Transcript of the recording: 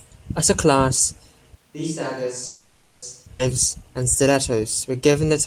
As a class, these daggers, knives, and stilettos were given the